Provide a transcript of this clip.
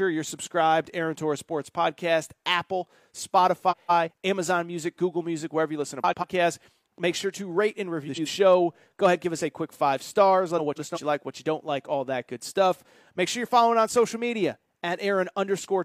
you're subscribed, Aaron Torres Sports Podcast, Apple, Spotify, Amazon Music, Google Music, wherever you listen to podcasts. Make sure to rate and review the show. Go ahead, give us a quick five stars. Let us know what you like, what you don't like, all that good stuff. Make sure you're following on social media at Aaron underscore